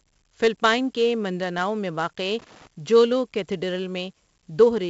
Philippines کے Mindanao میں واقع جولو کیتھیڈرل میں دوہرے